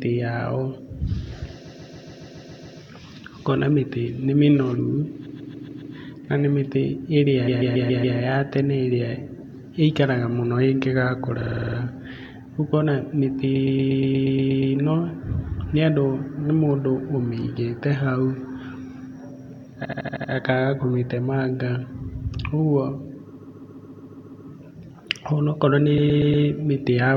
yao. Ũkona mĩtĩ nĩ mĩnoru na nĩ mĩtĩ ĩrĩa ya tene ĩrĩa ĩikaraga mũno ĩngĩgakũra. Rĩũ ngona mĩtĩ ĩno nĩ mũndũ ũmĩihgĩte hau akaga kũmĩtemanga. Ũguo ona okorwo nĩ mĩtĩ ya